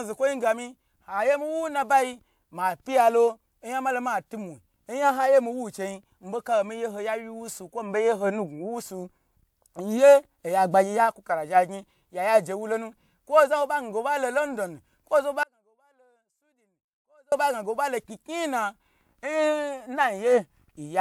zo kwo yin ga mi haye mi wu naba yi ma pyi yalo oyan malo ma timwo oyan ha ye mnow chei yin mi be ka be miye ho yawyi su kwo ho nu ga wu su, miye oya gbagyi ya kuka zha gyn ya ye je wu nu, kwa za ba n ge ba ba lo london nu, kwo za ba za ba gwa ge wo ba lo kni hna yi na nnn nayin ye, yi